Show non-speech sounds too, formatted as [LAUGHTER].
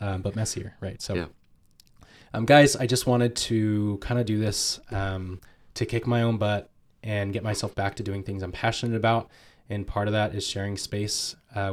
[LAUGHS] um, but messier, right? So, yeah. um, guys, I just wanted to kind of do this um, to kick my own butt and get myself back to doing things I'm passionate about. And part of that is sharing space uh,